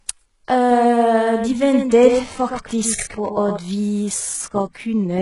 De venter faktisk på at vi skal kunne